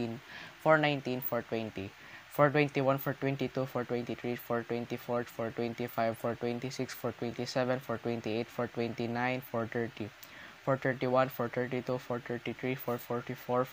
419 420 421 422 423 424 425 426 427 428 429 430 431, 432, 433, 444,